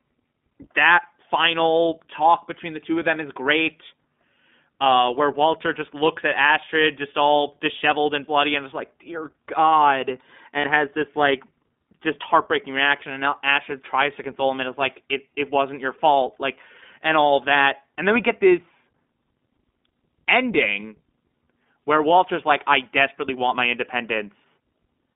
that final talk between the two of them is great. Uh, where Walter just looks at Astrid, just all disheveled and bloody, and is like, "Dear God," and has this like just heartbreaking reaction. And now Astrid tries to console him and is like, "It it wasn't your fault," like, and all that. And then we get this ending where Walter's like, "I desperately want my independence,"